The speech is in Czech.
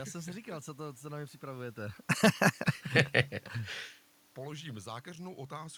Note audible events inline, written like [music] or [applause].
já jsem si říkal, co, to, co na mě připravujete. [laughs] Položím zákeřnou otázku